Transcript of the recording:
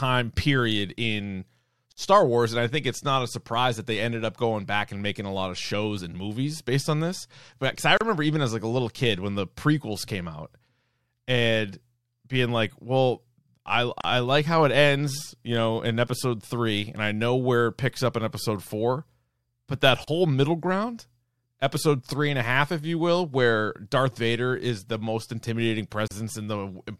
time period in Star Wars, and I think it's not a surprise that they ended up going back and making a lot of shows and movies based on this. But because I remember even as like a little kid when the prequels came out, and being like, well I I like how it ends, you know, in episode three, and I know where it picks up in episode four, but that whole middle ground, episode three and a half, if you will, where Darth Vader is the most intimidating presence and the